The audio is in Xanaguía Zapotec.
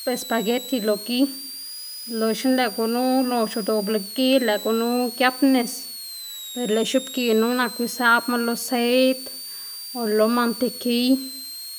espagueti lo gi loxna lëꞌ gunu ulox udoꞌb lo gi lëꞌ gunu giab nis per lëꞌ x̱ubgiꞌnu naku isaꞌbma lo seit o lo mantekiy